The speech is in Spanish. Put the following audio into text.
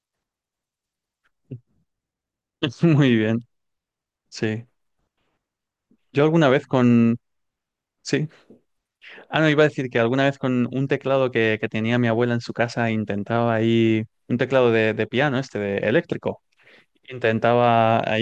Muy bien, sí. Yo alguna vez con... Sí. Ah, no, iba a decir que alguna vez con un teclado que, que tenía mi abuela en su casa intentaba ahí... Un teclado de, de piano, este, de eléctrico. Intentaba ahí